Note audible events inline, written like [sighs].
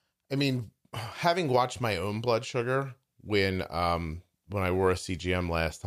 I mean, [sighs] having watched my own blood sugar when um when I wore a CGM last